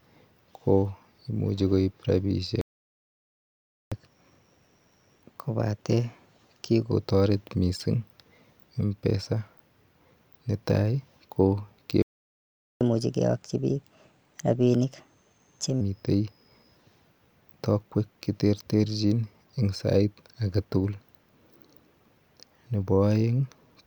ko imuche koib rabishek kobaten kikotoret mising mpesa, netai ko kimuchi kiyokyi biik rabinik chemiten taokwek che terterchin en sait aketukul, nebo oeng